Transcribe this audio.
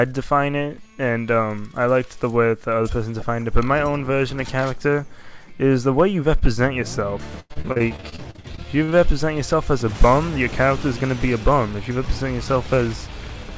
define it, and um, I liked the way the other person defined it, but my own version of character is the way you represent yourself. Like, if you represent yourself as a bum, your character is going to be a bum. If you represent yourself as